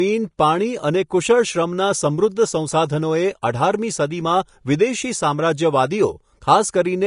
જમીન, પાણી અને કુશળ શ્રમના સમૃદ્ધ સંસાધનોએ અઢારમી સદીમાં વિદેશી સામ્રાજ્યવાદીઓ, ખાસ કરીને